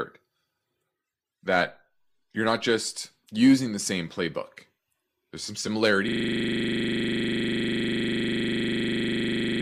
that you're not just using the same playbook. There's some similarities, companies,